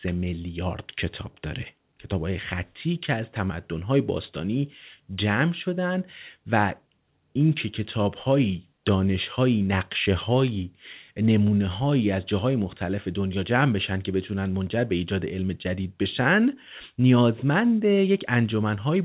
میلیارد کتاب داره کتاب های خطی که از تمدن های باستانی جمع شدن و اینکه کتاب هایی دانشهایی نقشه هایی نمونه هایی از جاهای مختلف دنیا جمع بشن که بتونن منجر به ایجاد علم جدید بشن نیازمند یک انجمن هایی